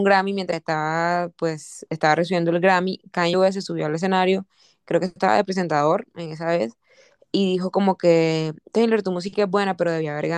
Grammy mientras estaba, pues, estaba recibiendo el Grammy. Kanye West se subió al escenario, creo que estaba de presentador en esa vez, y dijo como que, Taylor, tu música es buena, pero debía haber